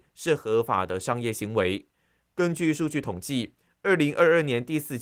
是合法的商业行为。根据数据统计，二零二二年第四